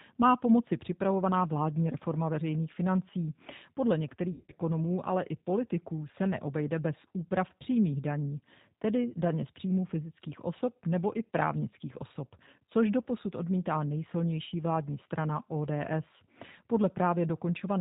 má pomoci připravovaná vládní reforma veřejných financí. Podle některých ekonomů, ale i politiků se neobejde bez úprav přímých daní tedy daně z příjmů fyzických osob nebo i právnických osob, což doposud odmítá nejsilnější vládní strana ODS. Podle právě dokončované